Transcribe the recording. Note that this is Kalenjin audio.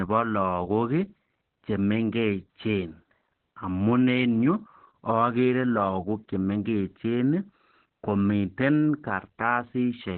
nebo lokok kii chemengechen amun en ireyuu okere lokok chemengechen nii komiten kartasisiek